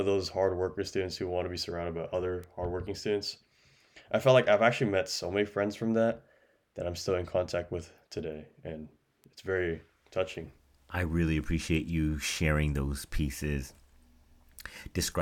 of those hard worker students who want to be surrounded by other hardworking students. I felt like I've actually met so many friends from that that I'm still in contact with today, and it's very touching. I really appreciate you sharing those pieces describing